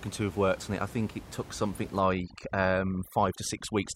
to who've worked on it, I think it took something like um, five to six weeks to